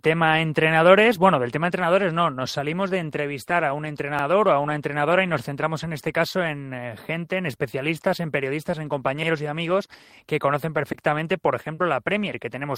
tema entrenadores. Bueno, del tema entrenadores no, nos salimos de entrevistar a un entrenador o a una entrenadora y nos centramos en este caso en eh, gente, en especialistas, en periodistas, en compañeros y amigos que conocen perfectamente, por ejemplo, la Premier, que tenemos